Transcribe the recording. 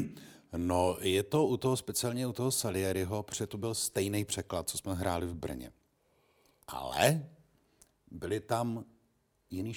no, je to u toho, speciálně u toho Salieriho, protože to byl stejný překlad, co jsme hráli v Brně. Ale byly tam jiný